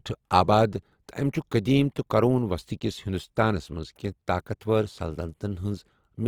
پٮ۪ٹھٕ آباد تہٕ أمۍ چھُ قٔدیٖم تہٕ قرون وسطی کِس ہندوستانَس منٛز کینٛہہ طاقتور سلطنتَن ہٕنٛز